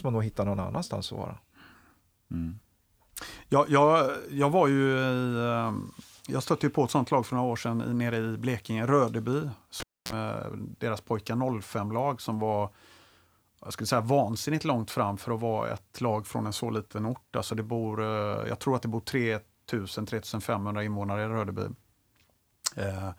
man nog hitta någon annanstans att vara. Mm. Ja, jag, jag var ju i, eh, jag stötte ju på ett sånt lag för några år sedan nere i Blekinge, Rödeby, eh, deras pojkar 05-lag som var jag skulle säga vansinnigt långt fram för att vara ett lag från en så liten ort. Alltså det bor, eh, jag tror att det bor 3000-3500 invånare i Rödeby.